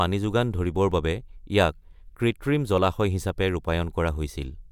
পানী যোগান ধৰিবৰ বাবে ইয়াক কৃত্ৰিম জলাশয় হিচাপে ৰূপায়ন কৰা হৈছিল।